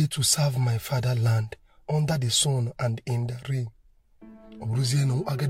to serve my fatherland under the sun and in the rain. ọ bụrụzie na agadi